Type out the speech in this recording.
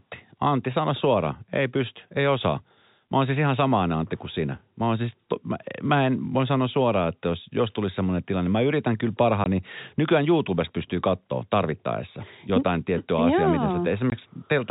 Antti, Antti, sano suoraan. Ei pysty, ei osaa. Mä oon siis ihan samaan Antti kuin sinä. Mä, oon siis, to, mä, mä en voi sanoa suoraan, että jos, jos tulisi semmoinen tilanne. Mä yritän kyllä parhaani. Nykyään YouTubesta pystyy katsoa tarvittaessa jotain N- mm, tiettyä jaa. asiaa. Miten se, esimerkiksi teltan